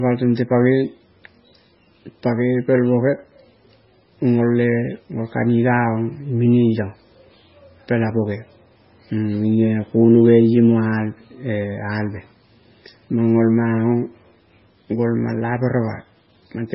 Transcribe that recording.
tepal tente pagoi pel boge gol eh, gol kaniga ong imene iyong pele boge ing e konoge mo alve, mang gol maong gol ma el ah berogoi